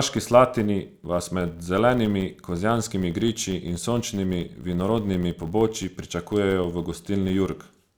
Slatini vas med zelenimi kozjanskimi griči in sončnimi vinorodnimi pobočji pričakujejo v Gostilni Jurg.